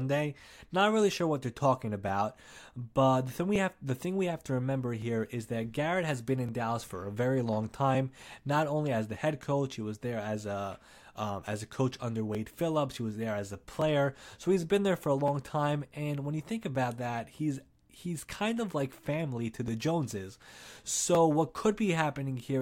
Sunday. Not really sure what they're talking about, but the thing we have the thing we have to remember here is that Garrett has been in Dallas for a very long time. Not only as the head coach, he was there as a um, as a coach under Wade Phillips, he was there as a player. So he's been there for a long time. And when you think about that, he's he's kind of like family to the Joneses. So, what could be happening here,